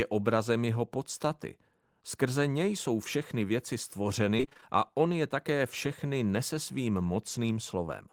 obrazem jeho podstaty. Skrze něj jsou všechny věci stvořeny a on je také všechny nese svým mocným slovem.